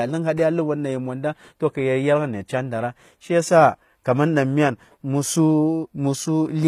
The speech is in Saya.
a hadai a lhb-won daŋ zaarsə ci: mondah, to kə yel ya:lŋənes ca: ndara shi yasa kaman dang myan, “mh-su:-mh-su:”